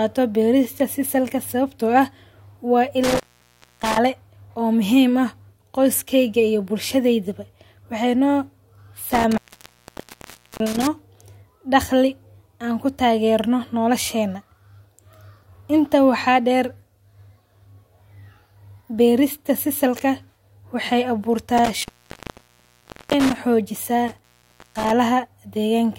qaato beerista sisal ka sababto aah waa ill dagaale oo muhiim aah qoyskeyga iyo bulshadyda ba .Waxay nosamahda daagli an ku tagerno noolasheyna. Intan waxa deer beerista sisal ka waxay abuurta hoojisa dagalaha deganka.